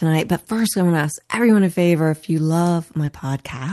tonight, but first, I want to ask everyone a favor. If you love my podcast,